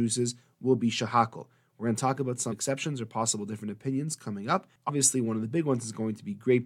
juices will be shehakol. We're going to talk about some exceptions or possible different opinions coming up. Obviously, one of the big ones is going to be grape